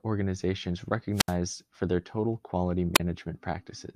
organizations recognized for their total quality management practices.